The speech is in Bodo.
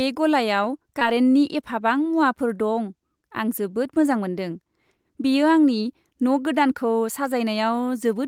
बे गलायाव कारेन्टनि एफाबां मुवाफोर दं, आं जोबोद मोजां मोनदों। बेयो आंनि न' गोदानखौ साजायनायाव जोबोद